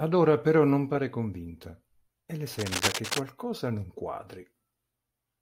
Adora però non pare convinta e le sembra che qualcosa non quadri.